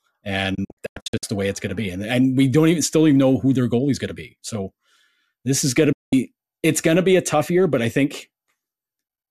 And that's just the way it's going to be. And and we don't even still even know who their goalie's going to be. So this is going to be it's going to be a tough year, but I think